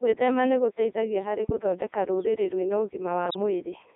Gwĩthema nĩ gũteithagia harĩ gũthondeka rũrĩrĩ rwĩna ũgima wa mwĩrĩ